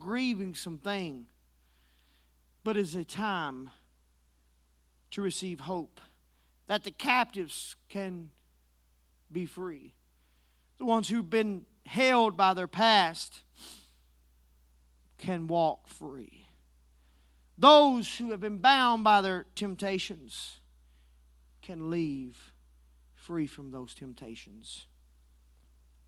grieving thing, but is a time to receive hope that the captives can be free. The ones who've been held by their past can walk free. Those who have been bound by their temptations can leave free from those temptations.